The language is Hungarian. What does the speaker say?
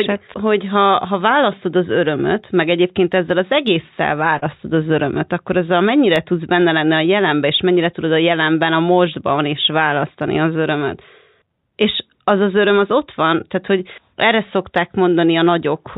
leesett. hogy, hogy ha, ha választod az örömöt, meg egyébként ezzel az egésszel választod az örömöt, akkor azzal mennyire tudsz benne lenni a jelenben, és mennyire tudod a jelenben, a mostban is választani az örömöt. És az az öröm az ott van, tehát hogy erre szokták mondani a nagyok,